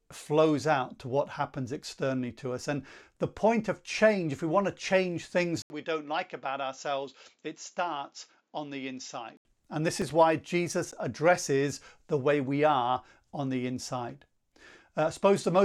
flows out to what happens externally to us. And the point of change, if we want to change things that we don't like about ourselves, it starts on the inside. And this is why Jesus addresses the way we are on the inside. Uh, I suppose the most